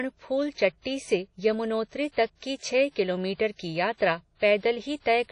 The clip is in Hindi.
फूलचट्टी से यमुनोत्री तक की छह किलोमीटर की यात्रा पैदल ही तय